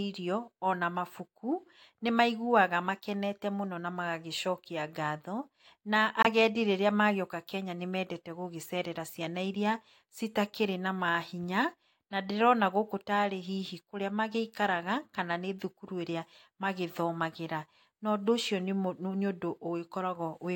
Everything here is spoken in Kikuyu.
irio, mabuku. Nĩmaigua makenete mũno namagagĩcokia ngatho na agendi rĩrĩa magĩũka Kenya nĩ mendete gũgĩcerera ciana irĩa citakĩrĩ na mahinya na ndĩrona gũkũ tarĩ hihi kũrĩa magĩikaraga kana nĩ thukuru ĩrĩa magĩthomagĩra na ũndũ ũcio nĩ ũndũ ũgĩkoragwo wĩ